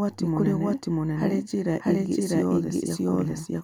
Nĩ kũrĩ ũgwati mũnene harĩ njĩra ingĩ ciothe cia